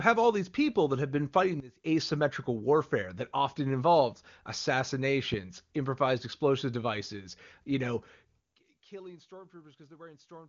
have all these people that have been fighting this asymmetrical warfare that often involves assassinations, improvised explosive devices, you know, killing stormtroopers because they're wearing stormtrooper